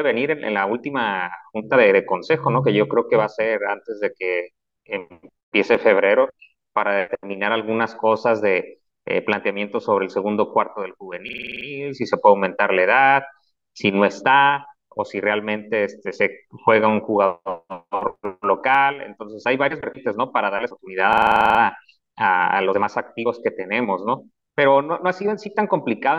venir en, la última junta de, de, consejo, ¿no? Que yo creo que va a ser antes de que empiece febrero, para determinar algunas cosas de eh, planteamiento sobre el segundo cuarto del juvenil, si se puede aumentar la edad, si no está, o si realmente este, se juega un jugador local. Entonces hay varias vertientes, ¿no? Para darles oportunidad a, a, los demás activos que tenemos, ¿no? Pero no, no, ha sido en sí tan complicado.